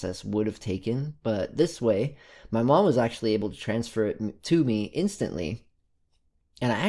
would have taken, but this way, my mom was actually able to transfer it to me instantly and I